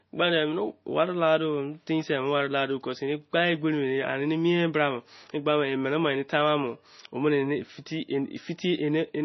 mene ware k- o din se mene ware lado emene mo etai mo fifi enai un